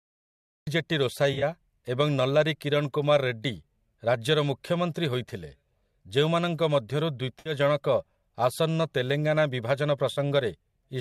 କୋନିଜେଟି ରୋସାଇୟା ଏବଂ ନଲ୍ଲାରୀ କିରଣ୍ କୁମାର୍ ରେଡ୍ଡୀ, ରାଜ୍ୟର ମୁଖ୍ୟମନ୍ତ୍ରୀ ହୋଇଥିଲେ, ଯେଉଁମାନଙ୍କ ମଧ୍ୟରୁ ଦ୍ୱିତୀୟ ଜଣକ ଆସନ୍ନ ତେଲେଙ୍ଗାନା ବିଭାଜନ ପ୍ରସଙ୍ଗରେ